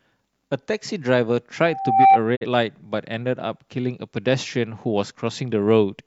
a taxi driver try to beat a red light but ended up killing a pedestrian who was crossing the road